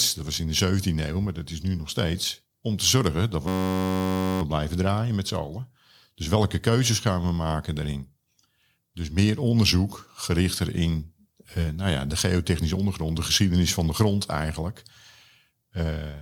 Dat was in de 17e eeuw, maar dat is nu nog steeds. Om te zorgen dat we blijven draaien met z'n allen. Dus welke keuzes gaan we maken daarin? Dus meer onderzoek gerichter in eh, nou ja, de geotechnische ondergrond, de geschiedenis van de grond eigenlijk. Eh,